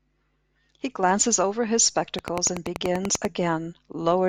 He glances over his spectacles and begins again lower